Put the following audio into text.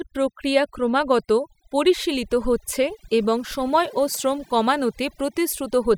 প্রক্রিয়া ক্রমাগত পরিশীলিত হচ্ছে, এবং সময় ও শ্রম কমানোতে প্রতিশ্রুত